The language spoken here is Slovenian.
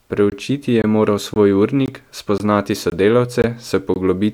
Preučiti je moral svoj urnik, spoznati sodelavce, se poglobiti